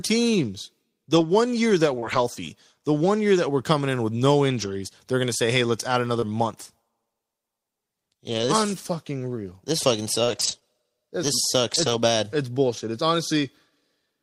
teams. The one year that we're healthy, the one year that we're coming in with no injuries, they're going to say, "Hey, let's add another month." Yeah, this, unfucking real. This fucking sucks. It's, this sucks so bad. It's bullshit. It's honestly,